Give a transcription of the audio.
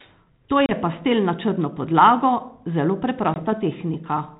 To je pastel na črno podlago, zelo preprosta tehnika.